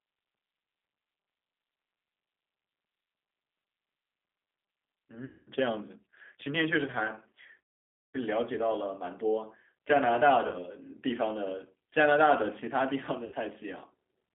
嗯，这样子，今天确实还了解到了蛮多加拿大的地方的加拿大的其他地方的菜系啊。